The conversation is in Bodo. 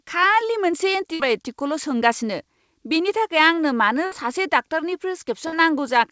खालि मोनसे एन्टीबाय'टिकखौल' सोंगासिनो! बेनि थाखाय आंनो मानो सासे डाक्टारनि प्रेसक्रिप्शन नांगौ